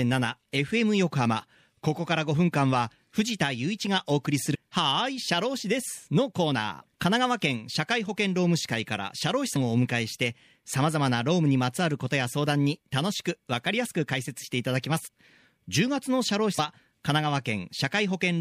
84.7FM 横浜。ここから5分間は藤田祐一がお送りすはーい、社労士ですのコーナー。神奈川県社会保険労務士会から社労士さんをお迎えして、様々な労務にまつわることや相談に楽しく分かりやすく解説していただきます。10月の社労士は神奈川県社会保険